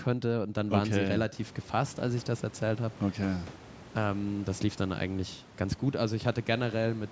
könnte. Und dann waren okay. sie relativ gefasst, als ich das erzählt habe. Okay. Ähm, das lief dann eigentlich ganz gut. Also ich hatte generell mit